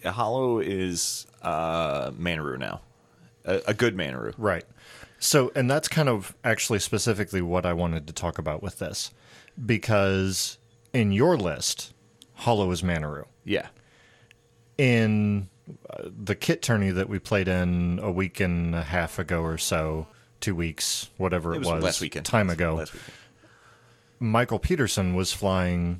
Hollow is uh, now, a, a good Manaroo, Right. So, and that's kind of actually specifically what I wanted to talk about with this, because in your list, Hollow is Manaroo, Yeah. In uh, the kit tourney that we played in a week and a half ago or so, two weeks, whatever it, it was, was, last weekend, time ago. Last weekend. Michael Peterson was flying